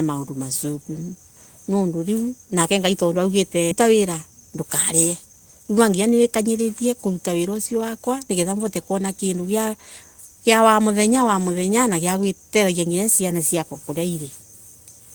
mengi ma macoku riu nake Ngai augite kuvuta wira ndukarie riu ni nginya ndute mawira mau makwa niketha mune kindu kia wa muthenya na gia gutethia ciana ciakwa kuria iri.